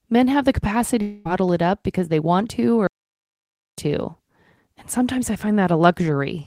Men have the capacity bottle it up because they want to or to. And sometimes I find that a luxury.